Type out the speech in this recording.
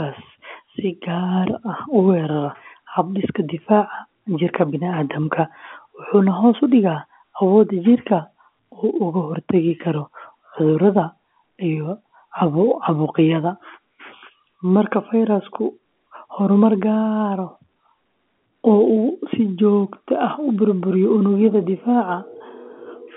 fayras si gaar ah u weerara hab-dhiska difaaca jirka bini’aadamka, wuxuuna hoos u dhigaa awoodda jirka uu uga hortagi karo cudurrada iyo caabuqyada. Marka fayrasku horumar gaaro oo uu si joogto ah u burburiyo unugyada difaaca,